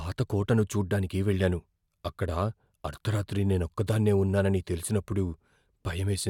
పాత కోటను చూడ్డానికి వెళ్ళాను, అక్కడ అర్ధరాత్రి నేనొక్కదాన్నే ఉన్నానని తెలిసినప్పుడు భయమేసింది.